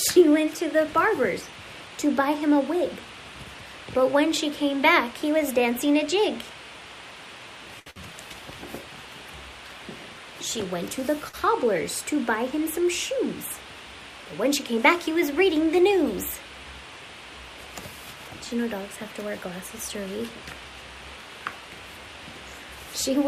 she went to the barber's to buy him a wig but when she came back, he was dancing a jig. She went to the cobbler's to buy him some shoes. But when she came back, he was reading the news. Do you know dogs have to wear glasses to read? She